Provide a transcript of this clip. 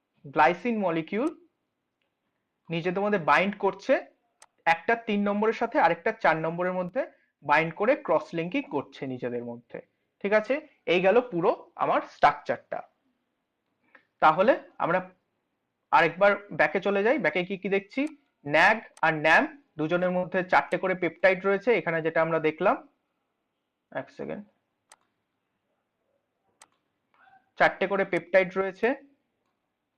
glycine molecule নিজেদের মধ্যে bind করছে একটা তিন নম্বরের সাথে আরেকটা চার নম্বরের মধ্যে বাইন্ড করে ক্রস লিঙ্কিং করছে নিজেদের মধ্যে ঠিক আছে এই গেল পুরো আমার স্ট্রাকচারটা তাহলে আমরা আরেকবার ব্যাকে চলে যাই ব্যাকে কি কি দেখছি ন্যাগ আর ন্যাম দুজনের মধ্যে চারটে করে পেপটাইড রয়েছে এখানে যেটা আমরা দেখলাম এক সেকেন্ড চারটে করে পেপটাইড রয়েছে